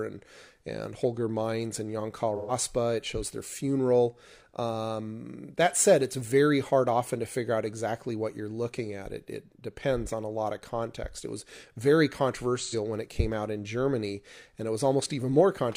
and, and Holger Meins and Jan Carl Raspe. It shows their funeral. Um, that said, it's very hard often to figure out exactly what you're looking at. It, it depends on a lot of context. It was very controversial when it came out in Germany, and it was almost even more